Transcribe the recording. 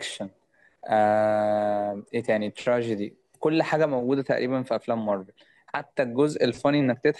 أكشن آه... ايه تاني تراجيدي كل حاجه موجوده تقريبا في افلام مارفل حتى الجزء الفاني انك